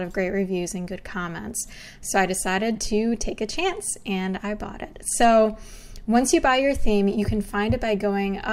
of great reviews, and good comments. So I decided to take a chance and I bought it. So once you buy your theme, you can find it by going up